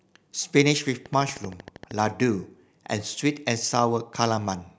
spinach with mushroom laddu and sweet and Sour Calamari